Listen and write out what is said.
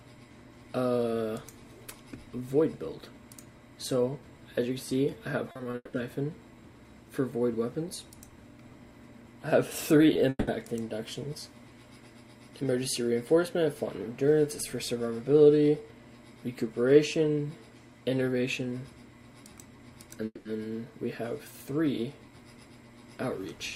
a uh, void build. So as you can see I have harmonic siphon for void weapons. I have three impact inductions. Emergency reinforcement, Fault endurance, it's for survivability, recuperation, innervation, and then we have three outreach.